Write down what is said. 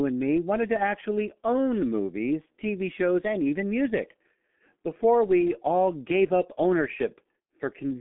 and me wanted to actually own movies, TV shows, and even music before we all gave up ownership for